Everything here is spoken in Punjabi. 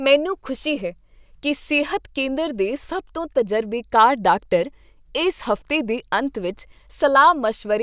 ਮੈਨੂੰ ਖੁਸ਼ੀ ਹੈ ਕਿ ਸਿਹਤ ਕੇਂਦਰ ਦੇ ਸਭ ਤੋਂ ਤਜਰਬੇਕਾਰ ਡਾਕਟਰ ਇਸ ਹਫ਼ਤੇ ਦੇ ਅੰਤ ਵਿੱਚ ਸਲਾਹ ਮਸ਼ਵਰੇ